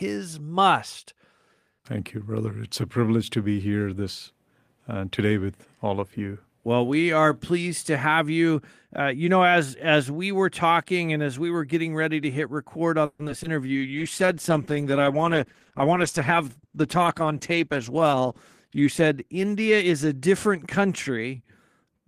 His Must. Thank you, brother. It's a privilege to be here this uh, today with all of you. Well, we are pleased to have you. Uh, you know, as as we were talking and as we were getting ready to hit record on this interview, you said something that I want to I want us to have the talk on tape as well. You said India is a different country